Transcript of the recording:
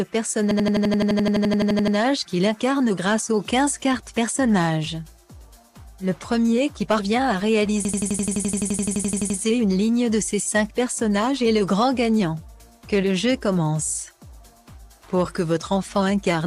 personnage qu'il incarne grâce aux 15 cartes personnages. Le premier qui parvient à réaliser une ligne de ces 5 personnages est le grand gagnant. Que le jeu commence. Pour que votre enfant incarne